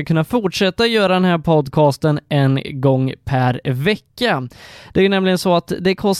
kunna fortsätta göra den här podcasten en gång per vecka. Det är ju nämligen så att det kostar